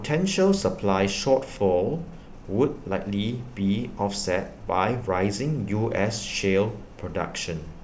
potential supply shortfall would likely be offset by rising U S shale production